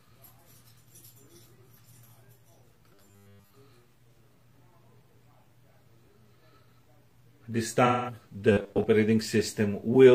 this time the operating system will